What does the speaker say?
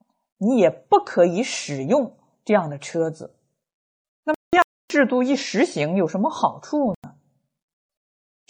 你也不可以使用这样的车子。那制度一实行，有什么好处呢？